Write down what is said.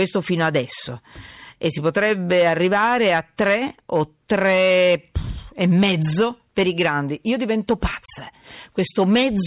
questo fino adesso, e si potrebbe arrivare a tre o tre e mezzo per i grandi. Io divento pazza. Questo mezzo